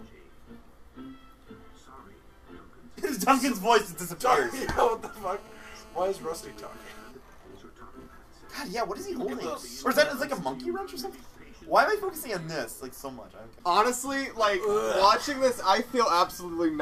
His Duncan's voice disappears. yeah, what the fuck? Why is Rusty talking? God, yeah, what is he holding? Or is that like a monkey wrench or something? Why am I focusing on this like so much? Honestly, like Ugh. watching this, I feel absolutely